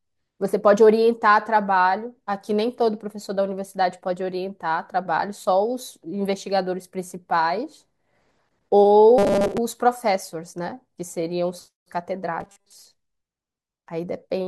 Você pode orientar trabalho. Aqui nem todo professor da universidade pode orientar trabalho, só os investigadores principais ou os professors, né? Que seriam os catedráticos. Aí depende.